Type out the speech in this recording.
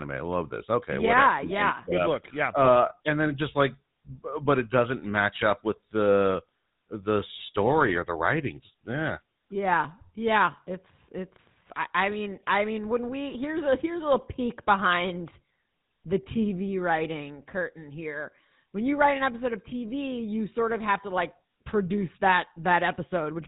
I love this. Okay, yeah, yeah, good look, yeah. Uh, and then just like, but it doesn't match up with the the story or the writing. yeah, yeah, yeah. It's it's. I, I mean, I mean, when we here's a here's a little peek behind the TV writing curtain here. When you write an episode of TV, you sort of have to like produce that that episode, which